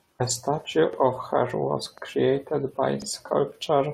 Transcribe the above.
A statue of her was created by sculptor